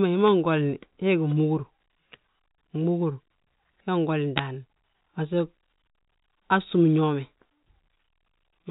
ma hi ma ngolni he gí múgur, múgur he ngoli ndaani. Baso aa ssúmi ñoome wi